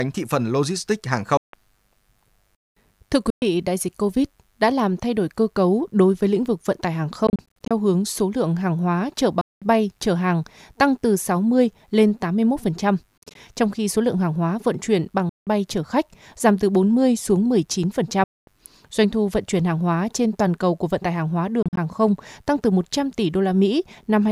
bánh thị phần logistics hàng không. Thưa quý vị, đại dịch COVID đã làm thay đổi cơ cấu đối với lĩnh vực vận tải hàng không theo hướng số lượng hàng hóa chở bằng bay, chở hàng tăng từ 60 lên 81%, trong khi số lượng hàng hóa vận chuyển bằng bay chở khách giảm từ 40 xuống 19%. Doanh thu vận chuyển hàng hóa trên toàn cầu của vận tải hàng hóa đường hàng không tăng từ 100 tỷ đô la Mỹ năm